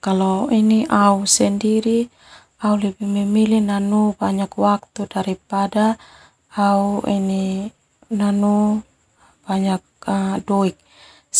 Kalau ini au sendiri au lebih memilih nanu banyak waktu daripada au ini nanu banyak doi.